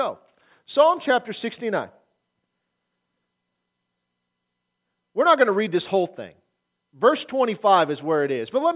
go. Psalm chapter 69. We're not going to read this whole thing. Verse 25 is where it is. But let